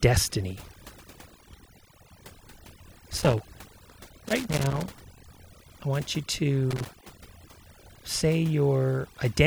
destiny. So, right now, I want you to say your